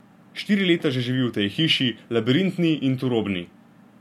Štiri leta že živi v tej hiši, labirintni in turobni.